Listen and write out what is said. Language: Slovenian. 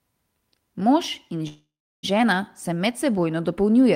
Mož in žena se medsebojno dopolnjujeta.